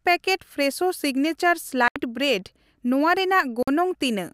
packet Fresho signature sliced bread ᱱᱚᱣᱟ ᱨᱮᱱᱟᱜ ᱜᱚᱱᱚᱝ ᱛᱤᱱᱟᱹᱜ